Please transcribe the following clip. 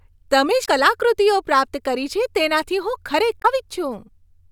તમે કલાકૃતિઓ પ્રાપ્ત કરી છે, તેનાથી હું ખરેખર પ્રભાવિત છું.